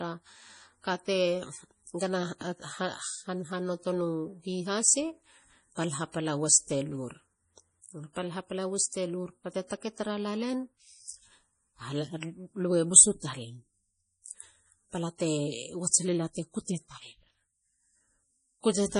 tara ka te gana hanhanoto no hihase. pal hapala wis te lur. pal hapala wis te lur. gaba te taketara lalen. a lu e busu talam. Pala te wats lila te kute talar. kute